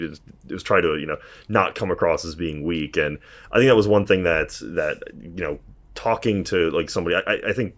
just it was try to you know not come across as being weak. And I think that was one thing that that you know talking to like somebody. I, I think